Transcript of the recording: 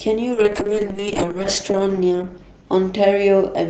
Can YOU recommend Me A Restaurant near Ontario